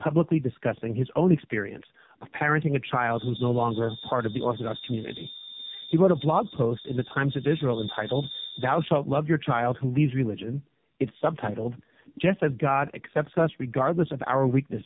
publicly discussing his own experience of parenting a child who is no longer part of the Orthodox community. He wrote a blog post in the Times of Israel entitled, Thou Shalt Love Your Child Who Leaves Religion. It's subtitled, Just as God accepts us regardless of our weaknesses,